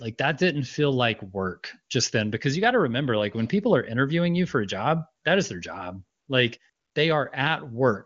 Like that didn't feel like work just then because you got to remember like when people are interviewing you for a job, that is their job. Like they are at work